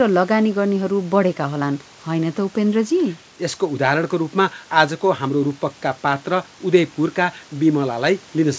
र लगानी गर्नेहरू बढेका होलान् होइन त उपेन्द्रजी यसको उदाहरणको रूपमा आजको हाम्रो रूपकका पात्र उदयपुरका विमलालाई लिन